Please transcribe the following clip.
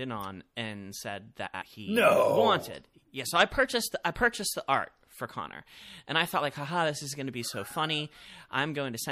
in on and said that he no. wanted. Yeah, so I purchased I purchased the art for Connor, and I thought like, haha, this is going to be so funny. I'm going to send